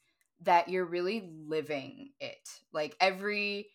that you're really living it. Like every